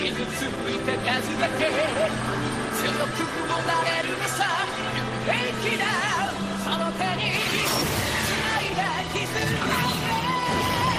ついた数だけ強くもなれるのさ平気だその手に繋いだ傷だけ